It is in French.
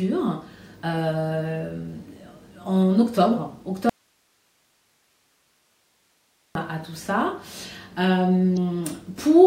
aventure en octobre, octobre à, tout ça. Euh, pour